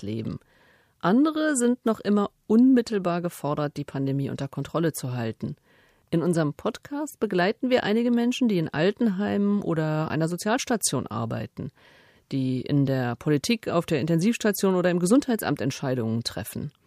Leben. Andere sind noch immer unmittelbar gefordert, die Pandemie unter Kontrolle zu halten. In unserem Podcast begleiten wir einige Menschen, die in Altenheimen oder einer Sozialstation arbeiten, die in der Politik, auf der Intensivstation oder im Gesundheitsamt Entscheidungen treffen.